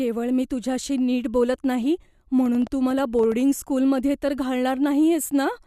केवळ मी तुझ्याशी नीट बोलत नाही म्हणून तू मला बोर्डिंग स्कूलमध्ये तर घालणार नाहीयेस ना?